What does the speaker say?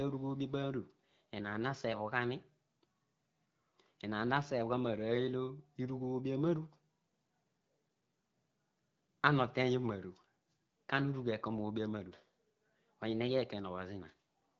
olo augh ibianarugh enaan nasebh ughani enaan asegh gha ro arooy olo urugh obia merugh ana otenyioh manugh kana urugheko roobianarugh?